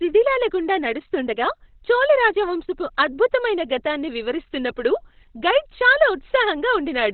శిధిలాల గుండా నడుస్తుండగా చోళ రాజవంశపు అద్భుతమైన గతాన్ని వివరిస్తున్నప్పుడు గైడ్ చాలా ఉత్సాహంగా ఉండినాడు.